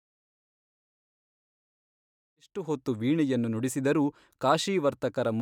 ಗೋಷ್ಠಿಯೊಂದಿಗೇ ಬಂದು ಸಭೆಯಲ್ಲಿ ಕುಳಿತು ಎಷ್ಟು ಹೊತ್ತು ವೀಣೆಯನ್ನು ನುಡಿಸಿದರೂ ಕಾಶೀವರ್ತಕರ